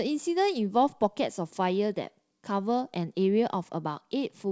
incident involved pockets of fire that cover and area of about eight